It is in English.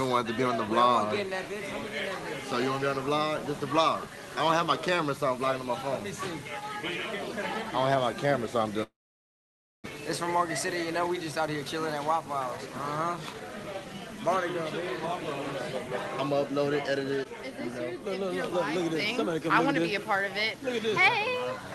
wanted to be on the vlog. So you want to be on the vlog? Just the vlog. I don't have my camera, so I'm vlogging on my phone. I don't have my camera, so I'm doing It's from Morgan City, you know. We just out here chilling at Waffle House. Uh huh. I'm uploaded, edited. Is this your, look, look, at Thing? Somebody come I want to be a part of it. Look at this. Hey.